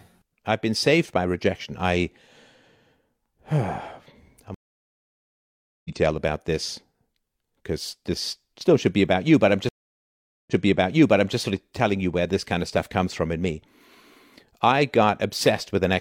Oh. I've been saved by rejection. I. I won't detail about this because this still should be about you, but I'm just sort of telling you where this kind of stuff comes from in me. I got obsessed with an ex